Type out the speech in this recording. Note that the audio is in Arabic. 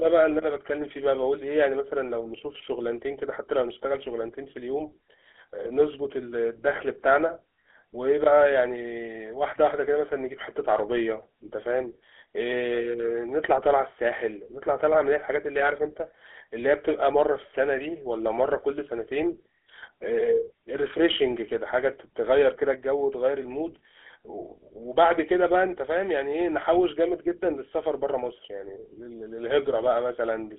ده بقى اللي انا بتكلم فيه بقى بقول ايه يعني مثلا لو نشوف شغلانتين كده حتى لو نشتغل شغلانتين في اليوم آه، نظبط ال- الدخل بتاعنا وايه بقى يعني واحده واحده كده مثلا نجيب حته عربيه انت فاهم إيه نطلع طالعه الساحل نطلع طالعه من الحاجات اللي هي عارف انت اللي هي بتبقى مره في السنه دي ولا مره كل سنتين ريفريشنج كده حاجه تغير كده الجو وتغير المود و- وبعد كده بقى انت فاهم يعني ايه نحوش جامد جدا للسفر بره مصر يعني لل- للهجره بقى مثلا